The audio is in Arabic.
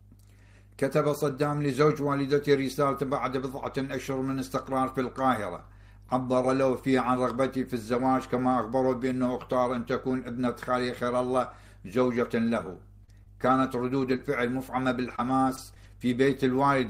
كتب صدام لزوج والدته رسالة بعد بضعة أشهر من استقرار في القاهرة عبر له فيه عن رغبته في الزواج كما أخبره بأنه اختار أن تكون ابنة خالي خير الله زوجة له كانت ردود الفعل مفعمة بالحماس في بيت الوالدة